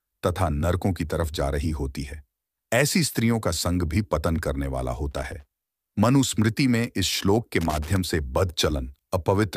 तथा नरकों की तरफ जा रही होती है ऐसी स्त्रियों का संग भी पतन करने वाला होता है मनुस्मृति में इस श्लोक के माध्यम से बद चलन अपवित्र